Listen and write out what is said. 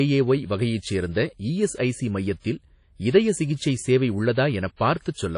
வகையைச் சேர்ந்த இஎஸ்ஐசி மையத்தில் இதயச் சிகிச்சை சேவை உள்ளதா எனப் பார்த்துச்